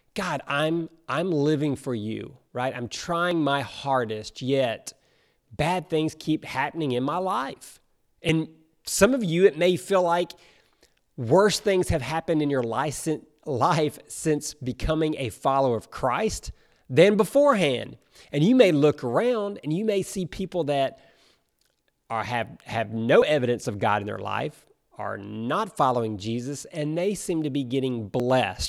God, I'm I'm living for you, right? I'm trying my hardest, yet bad things keep happening in my life. And some of you, it may feel like worse things have happened in your life since becoming a follower of Christ than beforehand. And you may look around and you may see people that are, have, have no evidence of God in their life, are not following Jesus, and they seem to be getting blessed,